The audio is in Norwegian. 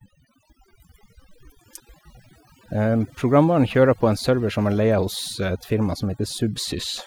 Programvaren kjører på en server som jeg leier hos et firma som heter Subsys.